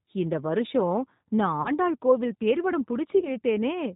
இந்த வருஷம் நான் ஆண்டாள் கோவில் தேர் வடம் புடிச்சி இழுத்தேனே...